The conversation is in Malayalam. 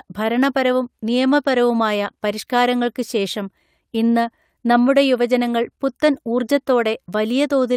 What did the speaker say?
ഭരണപരവും നിയമപരവുമായ പരിഷ് കാരങ്ങൾക്ക് ശേഷം ഇന്ന് നമ്മുടെ യുവജനങ്ങൾ പുത്തൻ ഊർജത്തോടെ വലിയ തോതിൽ